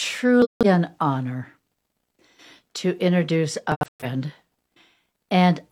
truly an honor to introduce a friend and